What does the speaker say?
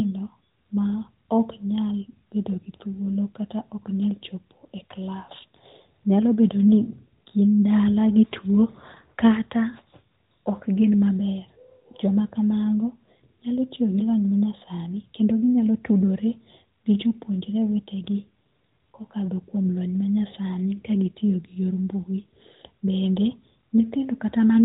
ma ok nyal bedo gi thuolo kata ok nyal chopo e clalss, nyalo bedo ni gin dala gituo kata ok gin maber, jomakamago nyalo tiyo gi lony manyasani kendo ginyalo tudore gi jopuonjre wetegi kokatho kuom lony manyasani kagitiyo gi yor mbui, bende nyithindo kata manie